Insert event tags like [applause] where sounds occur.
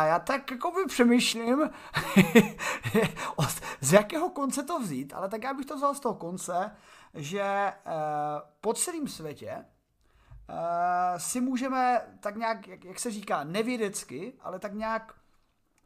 já tak jako by přemýšlím, [laughs] z jakého konce to vzít, ale tak já bych to vzal z toho konce, že eh, po celém světě eh, si můžeme tak nějak, jak, jak se říká, nevědecky, ale tak nějak